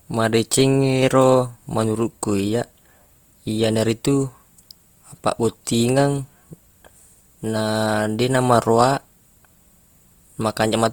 madecengngero menurukku iyyaq iyyanaritu apabbottingeng na deq namaroa makanjaq mato